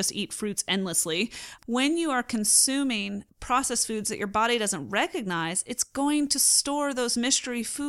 just eat fruits endlessly. When you are consuming processed foods that your body doesn't recognize, it's going to store those mystery